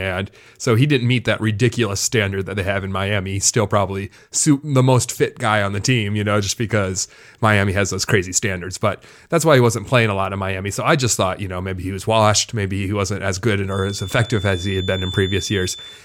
And so he didn't meet that ridiculous standard that they have in Miami. He's still probably the most fit guy on the team, you know, just because Miami has those crazy standards. But that's why he wasn't playing a lot in Miami. So I just thought, you know, maybe he was washed. Maybe he wasn't as good and or as effective as he had been in previous years